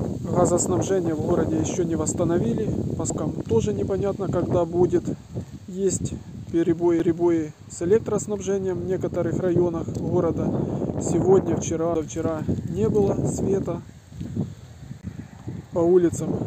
Газоснабжение в городе еще не восстановили. По срокам тоже непонятно, когда будет. Есть перебои с электроснабжением в некоторых районах города. Сегодня, вчера, позавчера не было света. По улицам